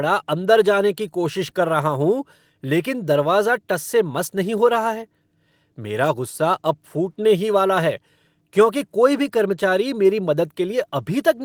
खड़ा अंदर जाने की कोशिश कर रहा हूँ, लेकिन दरवाजा टस से मस नहीं हो रहा है! मेरा गुस्सा अब फूटने ही वाला है, क्योंकि कोई भी कर्मचारी मेरी मदद के लिए अभी तक